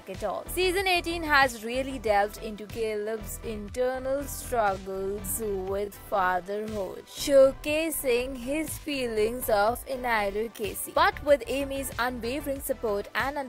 it all. Season 18 has really delved into Caleb's internal struggles with fatherhood, showcasing his feelings of inadequacy. But with Amy unwavering support and